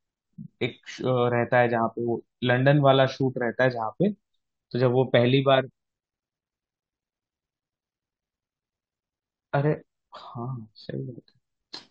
एक श- अ, रहता है जहाँ पे वो लंदन वाला शूट रहता है जहाँ पे तो जब वो पहली बार अरे हाँ सही बात